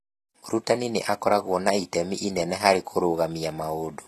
Mũrutani nĩ akoragwo na itemi inene harĩ kũrũgamia maũndũ.